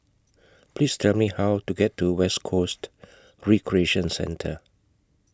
Please Tell Me How to get to West Coast Recreation Centre